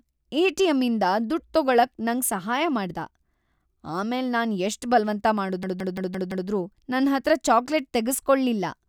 ಎ.ಟಿ.ಎಂ.ಇಂದ ದುಡ್ಡ್‌ ತಗೊಳಕ್ಕೆ ನಂಗ್‌ ಸಹಾಯ ಮಾಡ್ದ, ಆಮೇಲ್ ನಾನ್‌ ಎಷ್ಟ್ ‌ಬಲ್ವಂತ ಮಾಡುದ್ರೂ ನನ್ಹತ್ರ ಚಾಕ್ಲೇಟ್‌ ತೆಗುಸ್ಕೊಲ್ಲಿಲ್ಲ.